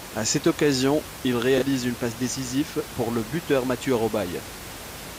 A cette occasion, il réalise une passe décisive pour le buteur Mathieu Robail.